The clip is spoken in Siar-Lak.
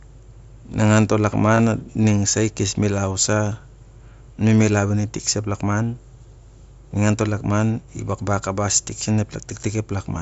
Ningan to lakman na ning sa i kes milau sa, mi milau i tik ep lakman, ningan i bakbak kabas i ting ep lakman.